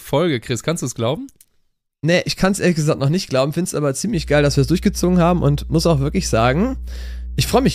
Folge, Chris. Kannst du es glauben? Nee, ich kann es ehrlich gesagt noch nicht glauben, finde es aber ziemlich geil, dass wir es durchgezogen haben und muss auch wirklich sagen, ich freue mich